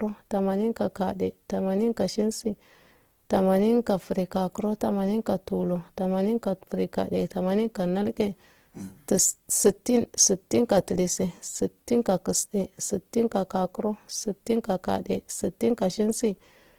tamaninka kagade tamaninka shensi tamaninka girgakuro tamaninka tulur tamaninka grigade tamaninka nalge tus sittin sittinka kalise sittinkakakisde sittinka kaga sittinka kagade sittinka shensi